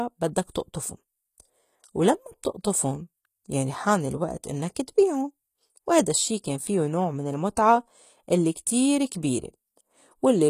بدّك تُقطُفُن ولمّا بتُقطفن يعني حان الوقت إنّك تبيعُن وهيدا الشّي كان فيو نوع من المُتعة الّي كتير كبيرة والّي